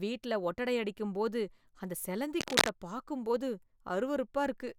வீட்ல ஒட்டடை அடிக்கும் போது அந்த செலந்திக் கூட்ட பாக்கும்போது அருவறுப்பா இருக்கு